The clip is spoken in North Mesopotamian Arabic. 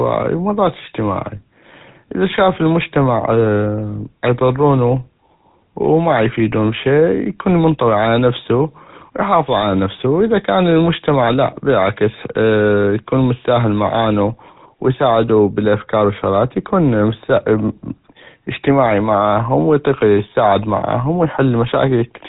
انطوائي ومرات اجتماعي اذا شاف المجتمع عيظرونو وما عيفيدونو بشي يكون منطوي على نفسو ويحافظ على نفسو واذا كان كان المجتمع بل العكس يكون متساهل معانو ويساعدو بل الافكار والشغلات يكون اجتماعي معاهم واطيق يساعد معاهم واطيق يحل مشاكل